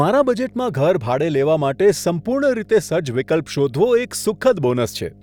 મારા બજેટમાં ઘર ભાડે લેવા માટે સંપૂર્ણ રીતે સજ્જ વિકલ્પ શોધવો, એ એક સુખદ બોનસ છે.